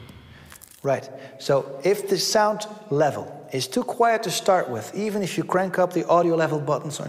Right, so if the sound level is too quiet to start with, even if you crank up the audio level buttons on